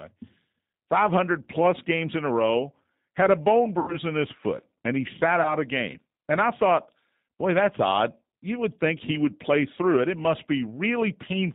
way. 500 plus games in a row, had a bone bruise in his foot, and he sat a game. And I thought, boy, that's odd. You would think he would play through it. It must be really painful